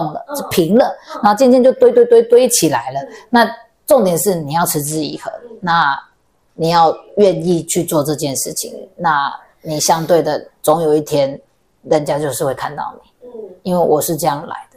了，是平了，然后渐渐就堆堆堆堆起来了。那重点是你要持之以恒，那你要愿意去做这件事情，那你相对的总有一天人家就是会看到你，因为我是这样来。